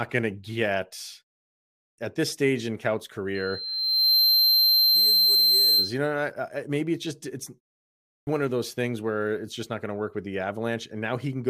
going to get at this stage in Kaut's career, he is what he is. You know, I, I, maybe it's just it's one of those things where it's just not going to work with the Avalanche and now he can